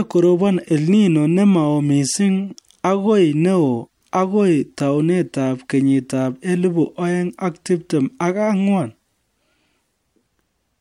korobon EL Nino nemao missing akoi neo akoi tounetab kenyitab elebu oeng ak tiptem ak ang'wan